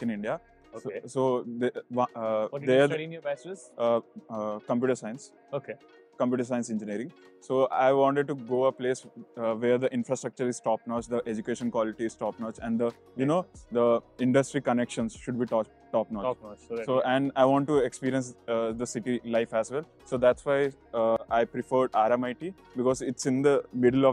in India. Okay. So, so the, uh, uh, what did you study in your bachelor's? Uh, uh, computer science. Okay. Computer science engineering. So I wanted to go a place uh, where the infrastructure is top notch, the education quality is top notch, and the you know the industry connections should be top notch. Top notch. So, and I want to experience uh, the city life as well. So that's why I preferred RMIT because it's in the middle of